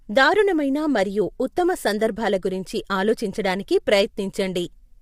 దారుణమైన మరియు ఉత్తమ సందర్భాల గురించి ఆలోచించడానికి ప్రయత్నించండి.